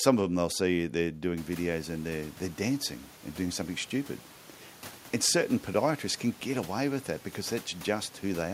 some of them they'll see they're doing videos and they're they're dancing and doing something stupid. And certain podiatrists can get away with that because that's just who they